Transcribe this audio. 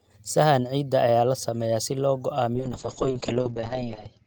Sahan ciidda ayaa la sameeyaa si loo go'aamiyo nafaqooyinka loo baahan yahay.